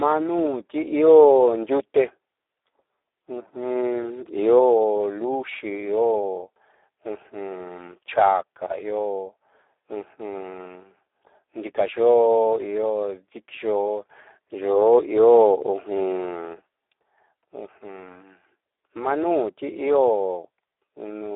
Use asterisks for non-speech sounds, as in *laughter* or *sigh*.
maa nuun ti'i io yute *hesitation* io luuxi io *hesitation* chaka io *hesitation* ndiikayoo io yo'o io maa nuun ti'io